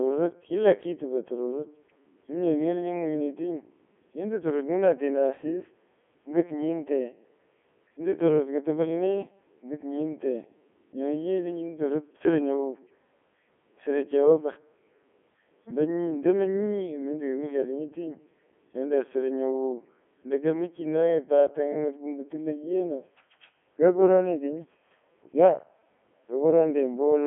tororot. kila kitu po tororot. mominye nyo le nyeny’u ngwinyinetenyi. Lentenei tororot anguwunan teno asis. ngit nyinto. ngit tororot kotopo lenee. ngit nyinte. Nyo yee lenchini tororot soro nyo wow. soro selova. ombo nyi. Ndomo nyi mendo komitecha lenyetenyi. nya lendan soro nyo wow. Ndo komichono yee pat. ptany’enymot. kunyiti lo yee no. ghaa koronetenyi. ghaa kotonete ombowolo.